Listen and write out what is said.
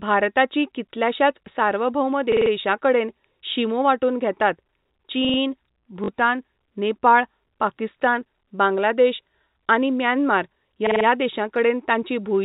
भारताचीं कितल्याशाच सार्वभौम देशांकडेन शिमो वांटून घेतात, चीन, भूतान, नेपाळ, पाकिस्तान, बांगलादेश आनी म्यानमार ह्या देशांकडेन ताची